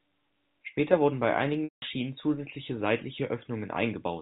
Später wurden bei einigen Maschinen zusätzliche seitliche Öffnungen eingebaut.